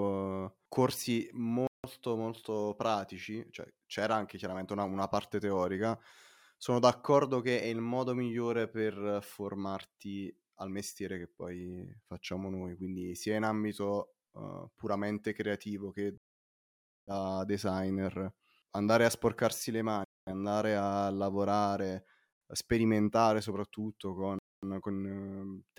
io corsi molto molto pratici, cioè c'era anche chiaramente una, una parte teorica, sono d'accordo che è il modo migliore per formarti al mestiere che poi facciamo noi, quindi sia in ambito uh, puramente creativo che da designer andare a sporcarsi le mani, andare a lavorare, a sperimentare soprattutto con, con ehm,